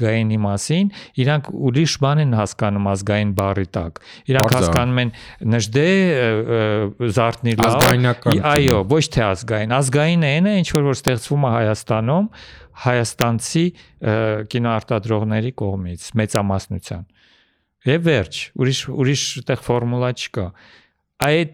ազգայինի մասին, իրանք ուրիշ բան են հասկանում ազգային բառի տակ։ Իրանք հասկանում են նժդե զարթնիլա։ Ազգայինական։ Այո, ոչ թե ազգային։ Ազգայինը այն է, ինչ որ որ ստեղծվում է Հայաստանում հայաստանցի կինոարտադրողների կողմից մեծամասնության։ Եվ վերջ, ուրիշ ուրիշ տեղ ֆորմուլա չկա։ Ա, այդ